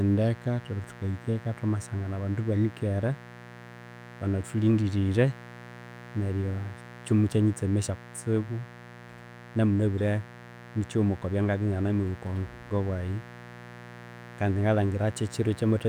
eka thwabere thukahika eka thwamasangana abandu ebanikere ebanathulhindirire neryo ekyo mukya nitsemesya kutsibu namu na bwire nikighuma okwa byangabya enganimubuka omwa buyingo bwaghe kandi ngalhangira kye kiro